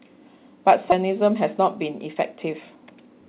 but such mechanism has not been effective